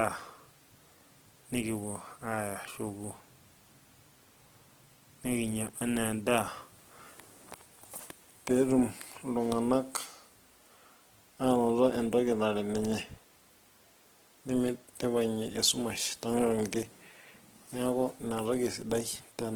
nikipuo aya shukuu nikinyia enaa endaa peetum iltung'anak anoto entoki nara enenye nimid nipang'ie esumash tonkang'itie neeku inatoki esidai tena.